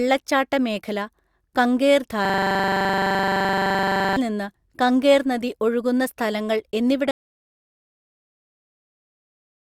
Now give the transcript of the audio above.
വെള്ളച്ചാട്ട മേഖല, കംഗേർ ധാര, നിന്ന് കങ്കേർ നദി ഒഴുകുന്ന സ്ഥലങ്ങൾ എന്നിവിടങ്ങളിൽ